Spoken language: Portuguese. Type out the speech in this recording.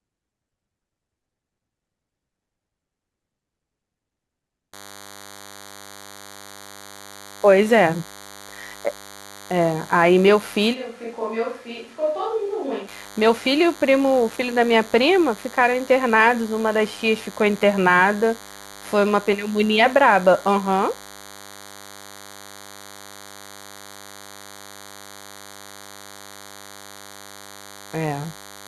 Pois é, é. Aí meu filho ficou meu filho, ficou todo mundo ruim. Meu filho e o primo, o filho da minha prima ficaram internados, uma das tias ficou internada. Foi uma pneumonia braba. Aham.